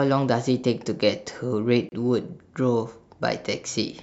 Long Does IT Take to get to Redwood Grove By Taxi